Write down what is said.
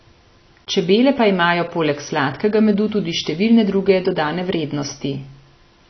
Čebele pa imajo poleg sladkega medu tudi številne druge dodane vrednosti.